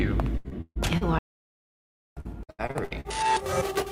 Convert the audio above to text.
Who are Barry.